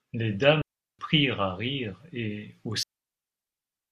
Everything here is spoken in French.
les dames prindrent à rire et aussy